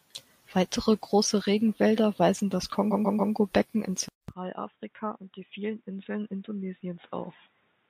Weitere große Regenwälder weisen das Kongobecken in Zentralafrika und die vielen Inseln Indonesiens auf.